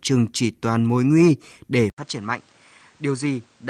chừng chỉ toàn mối nguy để phát triển mạnh. Điều gì đã